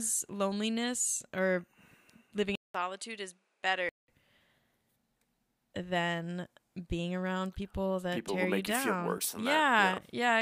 loneliness or living in solitude is better than being around people that people tear you down. You yeah, yeah, yeah,